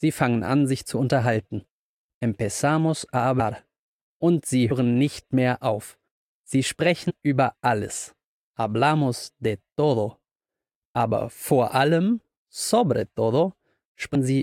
Sie fangen an, sich zu unterhalten. Empezamos a hablar. Und sie hören nicht mehr auf. Sie sprechen über alles. Hablamos de todo. Aber vor allem, sobre todo, sprechen sie